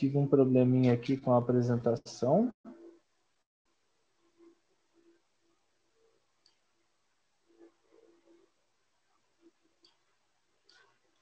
tive um probleminha aqui com a apresentação.